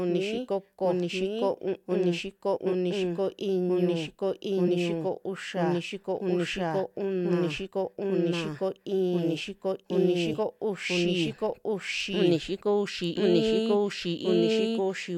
unixiko komi, unixiko u'un, unixiko iñu, unixiko uxa. unixiko una, unixiko i'in, unixiko uxi, unixiko uxi iin, unixiko